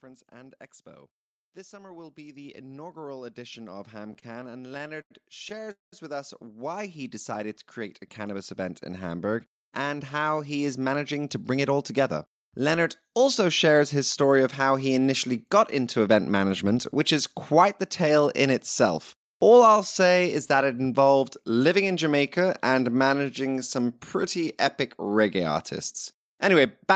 and expo. This summer will be the inaugural edition of HamCan, and Leonard shares with us why he decided to create a cannabis event in Hamburg and how he is managing to bring it all together. Leonard also shares his story of how he initially got into event management, which is quite the tale in itself. All I'll say is that it involved living in Jamaica and managing some pretty epic reggae artists. Anyway,